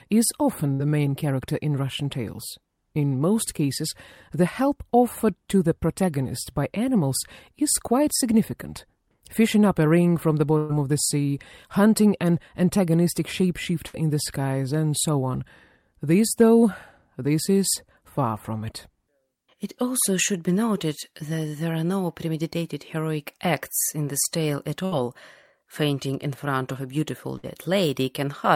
is often the main character in Russian tales. In most cases, the help offered to the protagonist by animals is quite significant. Fishing up a ring from the bottom of the sea, hunting an antagonistic shapeshifter in the skies, and so on. This, though, this is far from it. It also should be noted that there are no premeditated heroic acts in this tale at all. Fainting in front of a beautiful dead lady can hardly